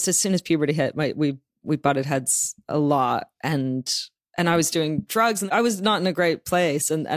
as soon as puberty hit, my, we, we butted heads a lot and, and I was doing drugs and I was not in a great place. And, and